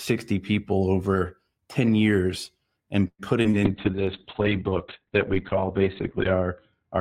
60 people over 10 years and putting it into this playbook that we call basically our our